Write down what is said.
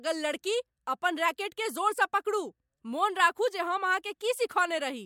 लड़की। अपन रैकेटकेँ जोरसँ पकड़ू। मोन राखू जे हम अहाँ केँ की सिखौने रही।